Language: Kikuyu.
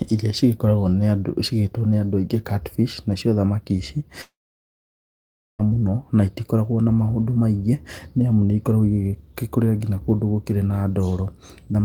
irĩa cigĩĩtwo nĩ andũ aingĩ catfish]. Na cio thamaki ici mũno na itikoragwo na maũndũ maingĩ, nĩ amu nĩ igĩkoragwo igĩgĩkũrĩra nginya kũndũ gũkĩrĩ na ndoro.